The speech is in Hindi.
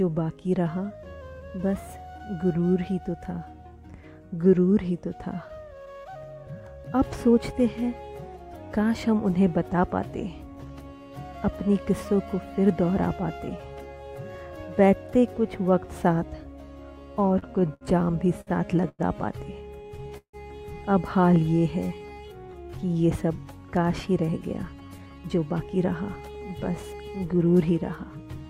जो बाकी रहा बस गुरूर ही तो था गुरूर ही तो था अब सोचते हैं काश हम उन्हें बता पाते अपनी किस्सों को फिर दोहरा पाते बैठते कुछ वक्त साथ और कुछ जाम भी साथ लगा पाते अब हाल ये है कि ये सब काश ही रह गया जो बाकी रहा बस गुरूर ही रहा